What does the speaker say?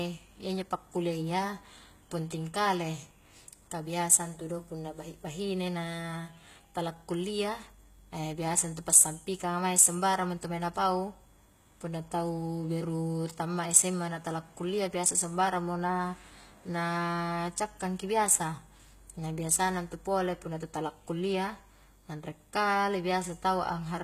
iya injo pakuliah ya penting kale, ka biasa intu do' punna bahine-bahine na tala kuliah biasa passampikanga mae sembarangmo intu na pau, punna tau beru tamma sma na tala kuliah biasa sembarang mo na na cakkan ki biasa, na biasana intu pole punna tu tala kuliah anre kale biasa tau